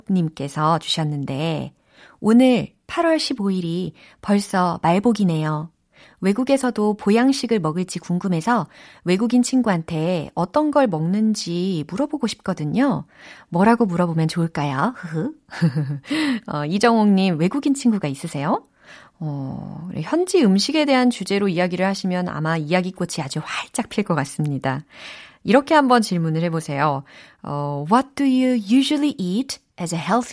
이정옥님께서 주셨는데, 오늘 8월 15일이 벌써 말복이네요. 외국에서도 보양식을 먹을지 궁금해서 외국인 친구한테 어떤 걸 먹는지 물어보고 싶거든요. 뭐라고 물어보면 좋을까요? 흐흐. 어, 이정옥님, 외국인 친구가 있으세요? 어, 현지 음식에 대한 주제로 이야기를 하시면 아마 이야기꽃이 아주 활짝 필 것 같습니다. 이렇게 한번 질문을 해보세요. 어, What do you usually eat as a healthy